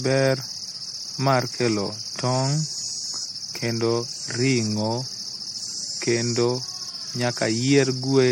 ber mar kelo tong', kendo ring'o kendo nyaka yier gwen